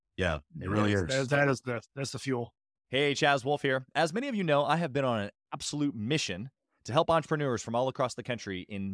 Yeah, it really is. that is the, that's the fuel. Hey, Chaz Wolfe here. As many of you know, I have been on an absolute mission to help entrepreneurs from all across the country in